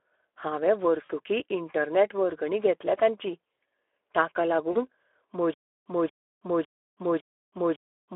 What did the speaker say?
हांवें वर्सुकी इंटरनॅट वर्गणी घेतल्या तांची. ताका लागून म्हज्या